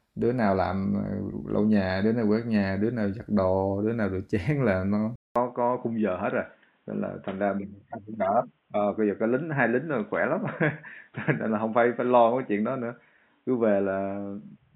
đứa nào làm ờ, lau nhà đứa nào quét nhà đứa nào giặt đồ đứa nào rửa chén là nó có có khung giờ hết rồi nên là thành ra mình anh cũng đỡ ờ bây giờ có lính hai lính rồi khỏe lắm nên là không phải phải lo cái chuyện đó nữa cứ về là